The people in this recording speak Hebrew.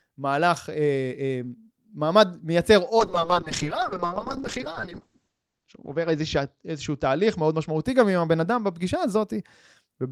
מהלך, אה, אה, מעמד, מייצר עוד מעמד מכירה, ומהמעמד מכירה אני עובר איזשה, איזשהו תהליך מאוד משמעותי גם עם הבן אדם בפגישה הזאת,